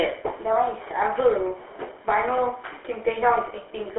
that one is I also don't know but I know Kim-Tae-Hyung is acting so